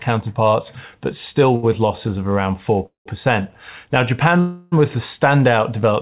counterparts, but still with losses of around 4%. Now, Japan was the standout developed